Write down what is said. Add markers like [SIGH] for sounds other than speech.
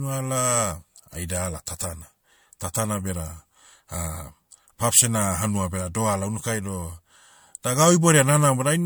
ala, aida ala tatana. Tatana beda, [HESITATION] paps ena hanua beda doala unukai doh, da gau iboudai nanamo da